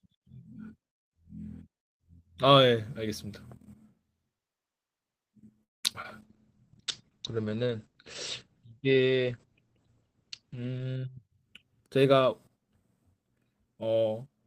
아, 예, 알겠습니다. 그러면은 이게 음, 저희가 어,